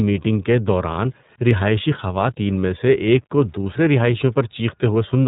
meeting کے دوران رہائشی خواتین میں سے ایک کو دوسرے رہائشیوں پر چیختے ہوئے سننا